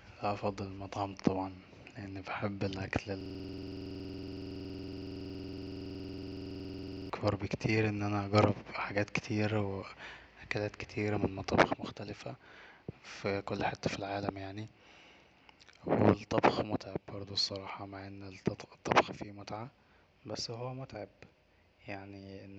لا افضل المطعم طبعا لاني بحب الاكل اللي اكبر بكتير ان انا اجرب حجات كتير واكلات كتير من مطابخ مختلفة في كل حته فالعالم يعني والطبخ متعب برضو الصراحة مع ان الطبخ الطبخ فيه متعة بس هو متعب يعني